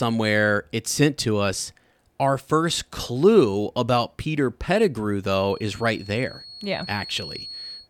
somewhere, it's sent to us. Our first clue about Peter Pettigrew, though, is right there. Yeah. Actually,